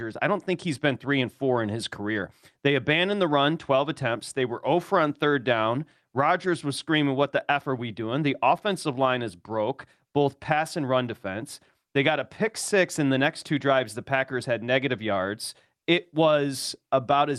I don't think he's been three and four in his career. They abandoned the run, 12 attempts. They were over oh on third down. Rodgers was screaming, "What the f are we doing?" The offensive line is broke, both pass and run defense. They got a pick six in the next two drives. The Packers had negative yards. It was about as